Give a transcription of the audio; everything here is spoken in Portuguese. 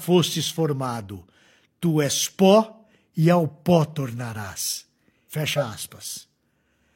fostes formado. Tu és pó e ao pó tornarás. Fecha aspas.